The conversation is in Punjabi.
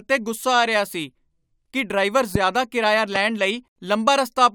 'ਤੇ ਗੁੱਸਾ ਆ ਰਿਹਾ ਸੀ ਕਿ ਡਰਾਈਵਰ ਜ਼ਿਆਦਾ ਕਿਰਾਇਆ ਲੈਣ ਲਈ ਲੰਬਾ ਰਸਤਾ